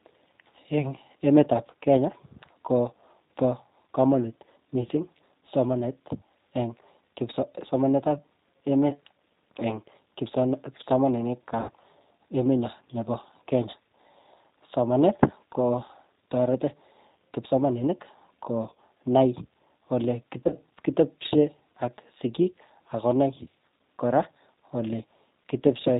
Eng emetab Kenya ko bokomonut mising somanetab emet eng kipsomaninikab emenyon nebo Kenya, somanet kotoreti kipsomaninik konai olekitebtoi ak sikik ak konai kora olekitebtoi